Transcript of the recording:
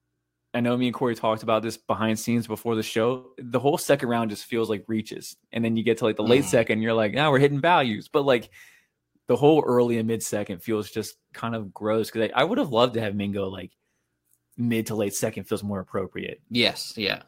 I know me and Corey talked about this behind scenes before the show. The whole second round just feels like reaches. And then you get to like the late mm. second, you're like, now oh, ah, we're hitting values. But like the whole early and mid second feels just kind of gross. Cause I, I would have loved to have Mingo like mid to late second feels more appropriate. Yes. Yeah.